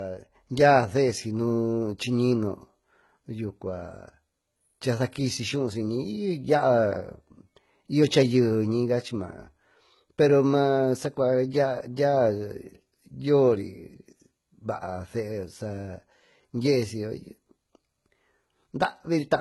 Dyia seheñi chiñino casakisi skuú yaa y yo chayeeñi cachimayo pero masa cuayori vaa seeyo dyee siyyo daavi